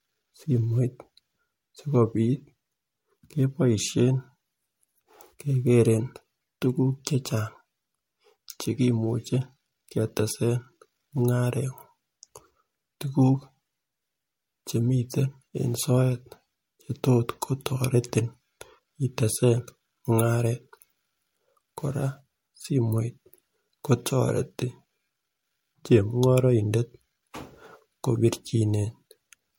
simoit sikopit keboishen kegeeren tukuk chechang chekimuche ketsen mungarengung kou tukuk chemiten en sobet chetot kotoreti itesen mungaret. Koraa simoit kotoreti chemungoroidet kopirchinen